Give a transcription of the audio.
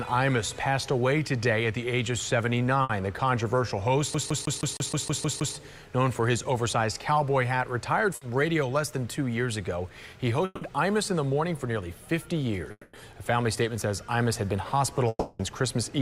Imus passed away today at the age of 79. The controversial host, known for his oversized cowboy hat, retired from radio less than two years ago. He hosted Imus in the morning for nearly 50 years. A family statement says Imus had been hospitalized since Christmas